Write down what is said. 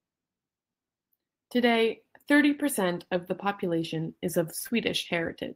Today, thirty percent of the population is of Swedish heritage.